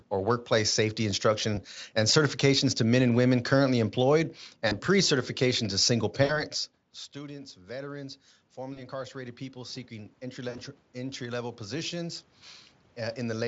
or workplace safety instruction and certifications to men and women currently employed, and pre-certification to single parents, students, veterans, formerly incarcerated people seeking entry level positions uh, in the